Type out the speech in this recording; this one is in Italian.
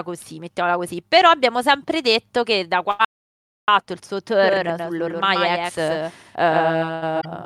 così, mettiamola così. Però abbiamo sempre detto che da quando fatto il suo turn sull'ormai ex eh,